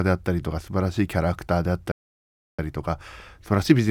であったりとか素晴らしいキャラクターであったりとか素晴らしいビジネ